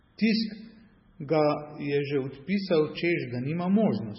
Tisk ga je že odpisal, češ da nima možnosti.